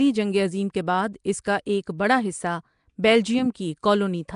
جنگ عظیم کے بعد اس کا ایک بڑا حصہ بیلجیئم کی کالونی